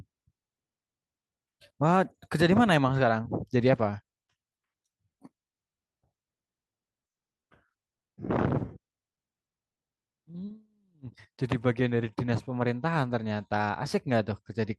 Wah, kerja di mana emang sekarang? Jadi apa? Hmm, jadi bagian dari dinas pemerintahan ternyata. Asik nggak tuh kerja di